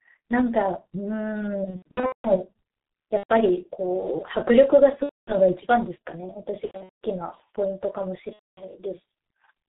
なんか、うーん、まあでも、やぱりこう、迫力がすのが一番ですかね。私が好きなポイントかもしいです。